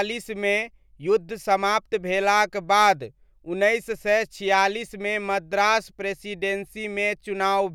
पैँतालीसमे युद्ध समाप्त भेलाक बाद उन्नैस सय छिआलिसमे मद्रास प्रेसिडेन्सीमे चुनाव